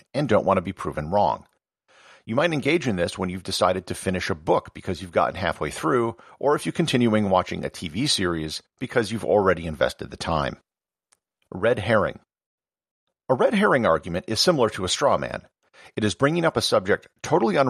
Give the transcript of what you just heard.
and don't want to be proven wrong. You might engage in this when you've decided to finish a book because you've gotten halfway through, or if you're continuing watching a TV series because you've already invested the time. Red herring. A red herring argument is similar to a straw man. It is bringing up a subject totally